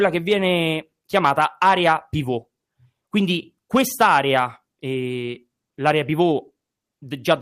che viene chiamata area pivot. Quindi quest'area, eh, l'area pivot, già dal